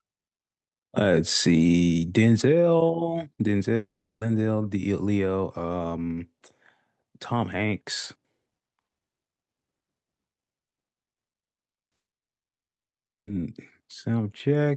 Let's see. Denzel. Denzel, Lindell, D Leo, um, Tom Hanks, mm, Sam